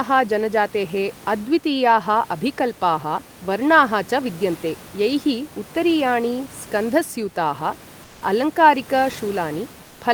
जनजातेः अद्वितीयाः अभिकल्पाः, वर्णाः च विद्यन्ते, यैः उत्तरीयाणि, स्कन्ध स्यूताः, अलङ्कारिक शूलानि,